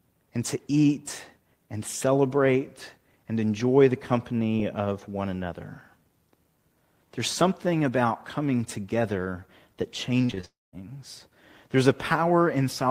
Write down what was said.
and to eat and celebrate and enjoy the company of one another. There's something about coming together that changes things. There's a power in